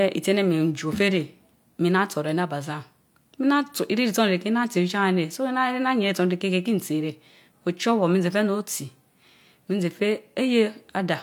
nti ané mijo fé ré, nna tso de ne aba san? nna tso, irintoo riterite ke nna tso rijeyen ne sona ire innan yere Mitso rite rike ke hin tsi re. Ochouwor mize fee and otsi, na Fe angi otsi nze fe ayeeh! Adaa,